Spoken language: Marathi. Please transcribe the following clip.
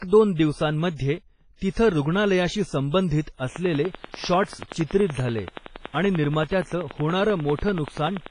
एकदोन दिवसांमध्ये तिथं रुग्णालयाशी संबंधित असलेले शॉटस् चित्रित झाले आणि निर्मात्याचं होणारं मोठं नुकसान